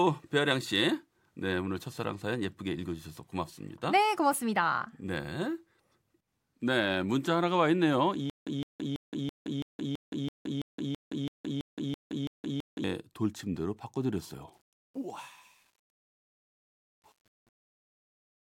배아량 씨, 네 오늘 첫사랑 사연 예쁘게 읽어주셔서 고맙습니다. 네, 고맙습니다. 네. 네, 문자 하나가 와 있네요. 위해 돌침대로 바꿔드렸어요. 우와! 어, 예. 야